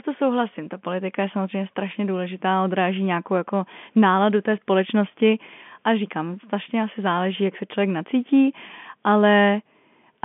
souhlasím. Ta politika je samozřejmě strašně důležitá, odráží nějakou jako náladu té společnosti a říkám, strašně asi záleží, jak se člověk nacítí, ale,